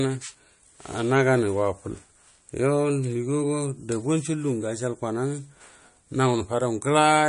najanu go akual, you məgəaw go dabu an co tugun acəal kwana ngwo nagun fadau ngəla